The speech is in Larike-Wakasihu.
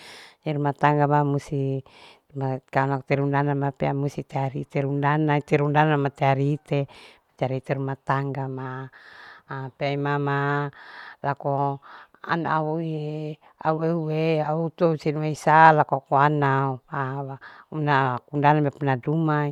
jadi rumah tangga ma musti ite arii iter unda iter undana mati arii ite. ite arii ite ruma tamgga ma hapea imama laku au eue tua ama duma haana hisa laku aku anau ha aku undana me pana duma